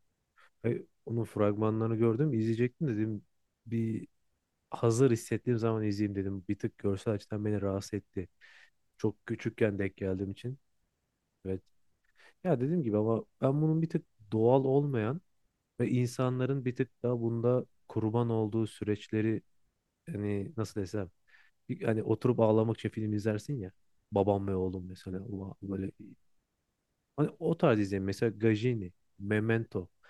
Ay, onun fragmanlarını gördüm. izleyecektim dedim. Bir hazır hissettiğim zaman izleyeyim dedim. Bir tık görsel açıdan beni rahatsız etti. Çok küçükken denk geldiğim için. Evet. Ya dediğim gibi ama ben bunun bir tık doğal olmayan Ve insanların bir tık daha bunda kurban olduğu süreçleri hani nasıl desem bir- hani oturup ağlamak için film izlersin ya. Babam ve oğlum mesela. Ulan Böyle, hani o tarz izleyin. Mesela Gajini, Memento.